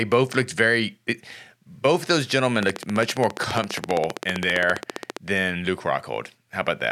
both looked very. It, both those gentlemen looked much more comfortable in there than Luke Rockhold. How about